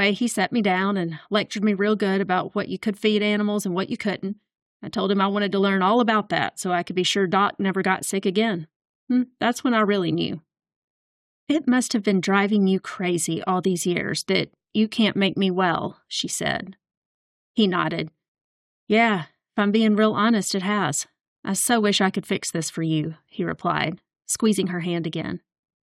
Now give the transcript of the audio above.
he sat me down and lectured me real good about what you could feed animals and what you couldn't. I told him I wanted to learn all about that so I could be sure Doc never got sick again. Hmm, that's when I really knew. It must have been driving you crazy all these years that you can't make me well, she said. He nodded. Yeah, if I'm being real honest, it has. I so wish I could fix this for you, he replied, squeezing her hand again.